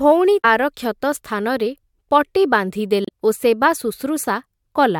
ଭଉଣୀ ତା’ର କ୍ଷତ ସ୍ଥାନରେ ପଟି ବାନ୍ଧିଦେଲା, ଓ ସେବାଶୁଶ୍ରୂଷା କଲା ।